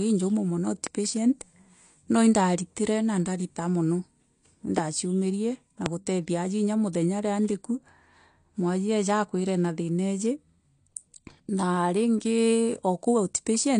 injûmû morio oûtpatient no indaritire na ndarira mono. Indaciûmirie na gûrethia ajie inya mûthenya rira ndikio mwasie eja akwira aina thina iji na ringi okoû oûtpatient